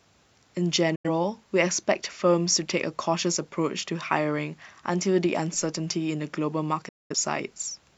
in general we expect firms to take A cautious approach to hiring until the uncertainty in the global market subsides